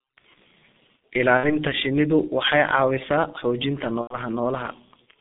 Ilaalinta shinnidu waxay caawisaa xoojinta noolaha noolaha.